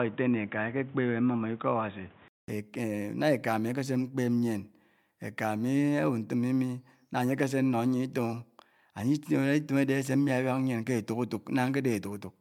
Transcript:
étté nè ékà ékè kpèbè mmò mò ikò Áwási. Ná ékà ámi ákèsè mkpéb mién, ékà ámi ábo ntó mmi mi, ná ányè ákèsè nó nyién itèm o ányè itè, itèm ádè ásè mbiábiák nyién ké ètòk ètòk nághá nkè dèhè ètòk ètòk.